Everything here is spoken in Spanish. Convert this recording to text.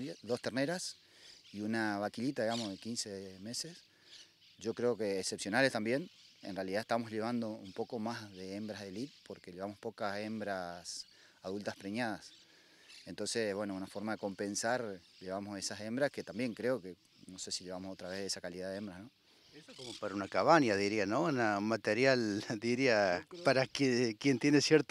dos y una vaquilita digamos, de 15 meses. Yo creo que excepcionales también. En realidad estamos llevando un poco más de hembras Elite porque llevamos pocas hembras adultas preñadas. Entonces, bueno, una forma de compensar, llevamos esas hembras que también creo que, no sé si llevamos otra vez esa calidad de hembras, ¿no? Eso como para una cabaña, diría, ¿no? un material, diría, para que, quien tiene cierto